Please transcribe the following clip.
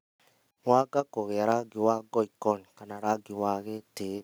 Mwanga kũgĩa rangi wa ngoikoni kana rangi wa gĩtĩĩri